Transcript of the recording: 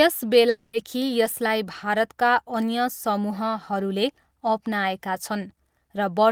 त्यसबेलादेखि, यसलाई भारतका अन्य समूहहरूले अपनाएका छन् र